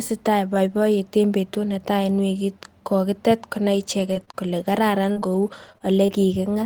tesetai boiboyet eng betut netai eng wikit kokitet konai icheket kole kararan kou olekikingat